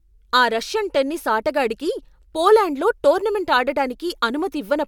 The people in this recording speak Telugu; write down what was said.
ఆ రష్యన్ టెన్నిస్ ఆటగాడికి పోలాండ్లో టోర్నమెంట్ ఆడటానికి అనుమతి ఇవ్వనప్పుడు